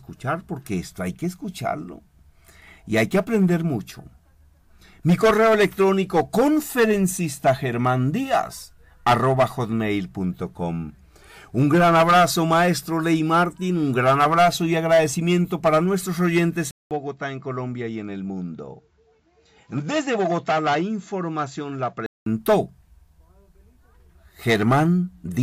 escuchar porque esto hay que escucharlo. Y hay que aprender mucho. Mi correo electrónico conferencista hotmail.com. Un gran abrazo, maestro Ley Martín, un gran abrazo y agradecimiento para nuestros oyentes en Bogotá, en Colombia y en el mundo. Desde Bogotá la información la presentó Germán